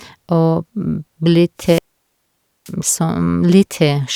og blitt som litt